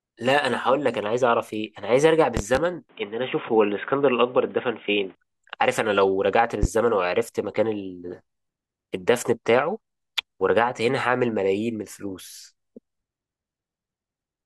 لا انا هقول لك انا عايز اعرف ايه انا عايز ارجع بالزمن ان انا اشوف هو الاسكندر الاكبر اتدفن فين عارف انا لو رجعت بالزمن وعرفت مكان الدفن بتاعه ورجعت هنا هعمل ملايين من الفلوس